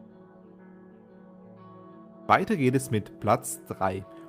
Weiter geht es mit Platz 3